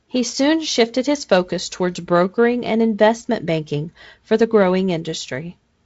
He soon shifted his focus towards brokering and investment banking for the growing industry.